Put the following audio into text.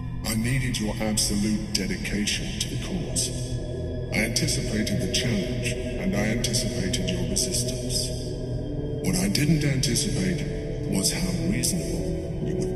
absolute dedication to the cause. I anticipated the challenge, and I anticipated your resistance. What I didn't anticipate was how reasonable you would